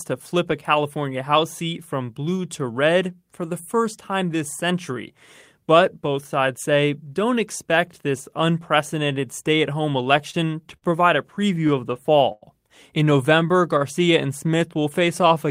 to flip a California House seat from blue to red for the first time this century. But both sides say don't expect this unprecedented stay at home election to provide a preview of the fall. In November, Garcia and Smith will face off